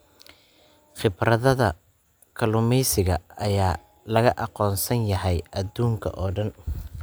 Khibrada kalluumeysiga ayaa laga aqoonsan yahay adduunka oo dhan.